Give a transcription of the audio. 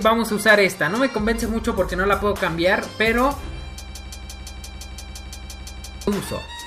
vamos a usar esta. No me convence mucho porque no la puedo cambiar, pero uso.